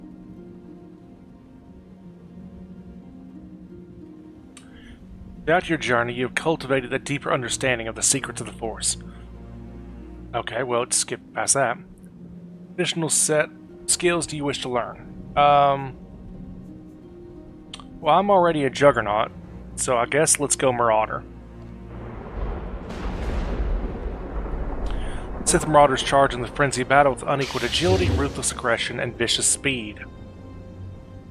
Throughout your journey, you have cultivated a deeper understanding of the secrets of the Force. Okay, well, let's skip past that. Additional set skills do you wish to learn? Um, well, I'm already a Juggernaut, so I guess let's go Marauder. Sith Marauders charge in the frenzy battle with unequaled agility, ruthless aggression, and vicious speed.